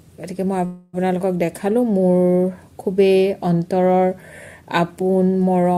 গতিকে মই আপোনালোকক দেখালোঁ মোৰ খুবেই অন্তৰৰ আপোন মৰম